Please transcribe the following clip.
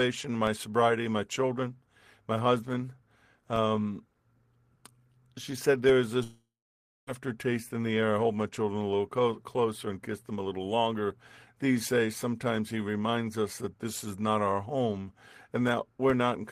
my sobriety, my children, my husband. Um, she said there is this aftertaste in the air. I hold my children a little co- closer and kiss them a little longer. These say sometimes he reminds us that this is not our home and that we're not in